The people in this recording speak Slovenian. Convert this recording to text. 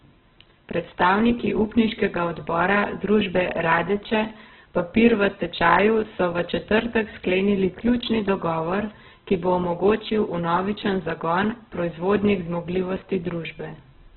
Predstavniki upniškega odbora družbe Radeče papir v stečaju so v četrtek sklenili ključni dogovor, ki bo omogočil vnovičen zagon proizvodnih zmogljivosti družbe.